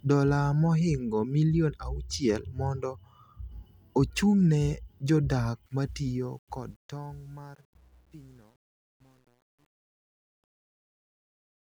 dola mohingo milion auchiel mondo ochung'ne jodak ma tiyo kod tong' mar pinyno mondo gidhi e piny